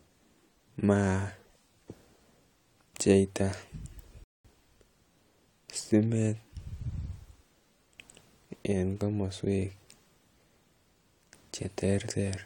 mapcheita stimet en komoswek che terter